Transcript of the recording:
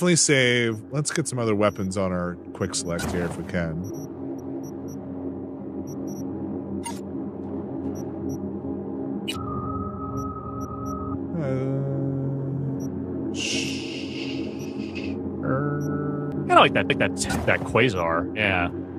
save. Let's get some other weapons on our quick select here if we can. Uh, kind of like that that quasar. Yeah.